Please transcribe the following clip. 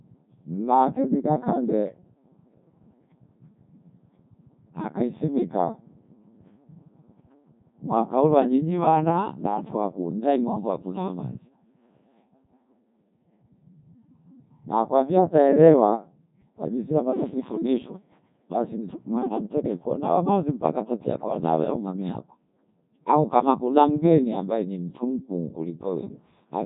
nakendika kande akaisimika mwakaulwa imiwa na natwaiku ndwemwanga kunamasi na kwavia twaelewa anjisietwafundisha basi mwanamteke kunamanazi mbaka katia kwa wanawe au mamiwaku au kama kuna mgeni mkuu kuliko wewe